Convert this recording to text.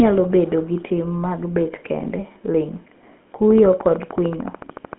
nyalo bedo gi tim mag bet kend, ling', kuyo, kod kwinyo